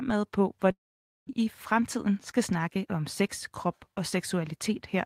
fremad på, hvordan i fremtiden skal snakke om sex, krop og seksualitet her